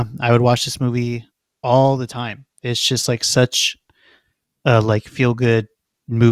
I would watch this movie all the time. It's just like such a like feel good